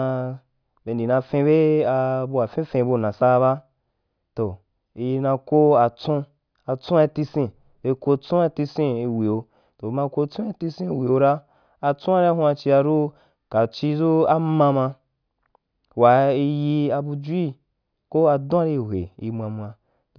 ndi na finbe bua fin fin bu nasan a ba, toh ina ko atsun atsu i tisun be ko tsuua i tswin i weo, toh ma ko tsuan tisin i weo ra afsuan ria huan chia ru ka chidʒu ama ma wai yi a bujui ko aduan ri hwe i mwa mwa,